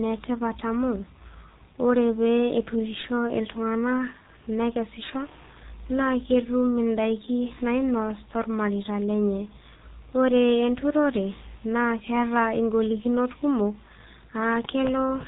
ene tipat amu ore pee eturisho iltung'anak nekesisho naake etum indaiki nainos tormareita lenye. Ore enturore naa keeta ing'olikinot kumok aa kelo